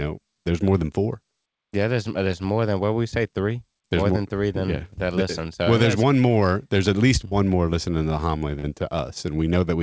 know, there's more than four. Yeah, there's uh, there's more than what we say three. There's more, more than three than yeah. that listen. So well, there's one more. There's at least one more listening to the homily than to us, and we know that we